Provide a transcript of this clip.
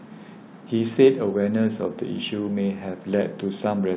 he said awareness of the issue may have led to some